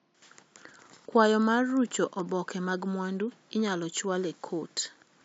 Kwayo mar rucho oboke mag mwandu inyal chwal e kot.